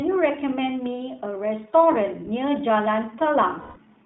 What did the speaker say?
you recommend me a restaurant near Jalan Telang